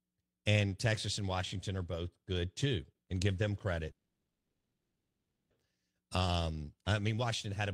And Texas and Washington are both good too, and give them credit. Um, I mean, Washington had a